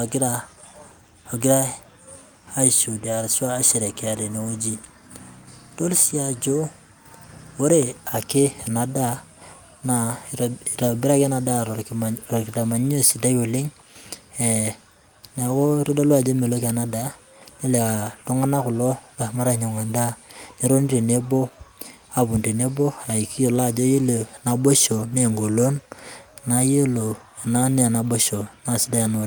logira, ogirai aishuudia ashu aisherekea teneweji, idol si ajo ore ake enadaa naa eitobiraki enadaa te nkitanyanyuko sidai oleng, neaku eitodolu ajo emelok enadaa, naa ltungana kulo oshomo ainyang'u endaa netoni tenebo, aapo tenebo ayiolo ajo iyolo naibosho naa engolon, naa iyolo naa nena inaboisho naa sidai ina oleng.